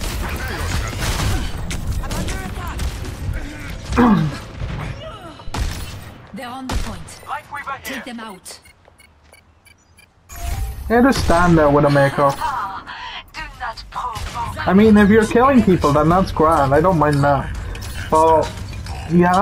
I understand stand with a makeup. I mean, if you're killing people, then that's grand. I don't mind that. But you have